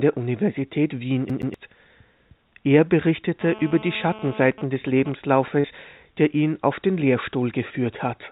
der Universität Wien ist. Er berichtete über die Schattenseiten des Lebenslaufes, der ihn auf den Lehrstuhl geführt hat.